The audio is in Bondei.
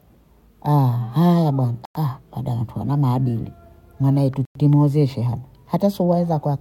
haya bana badaya ntu ana maadili mwana wetu kimwozesha hano, hata suyuayi zakwe